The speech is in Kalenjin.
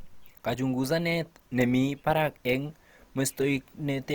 Kachunguzanet nemi barak eng muswoknotet netoret programishekab TPD